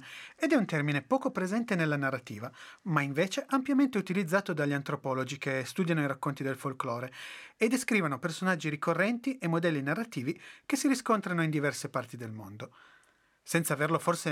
ed è un termine poco presente nella narrativa, ma invece ampiamente utilizzato dagli antropologi che studiano i racconti del folklore e descrivono personaggi ricorrenti e modelli narrativi che si riscontrano in diverse parti del mondo senza averlo forse